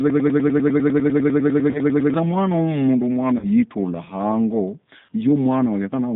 natagaa ezaa mwanah yunduu yatrah hang'oo yumwanah humany